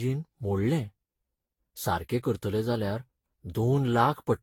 मोडलें. सारकें करतले जाल्यार दोन लाख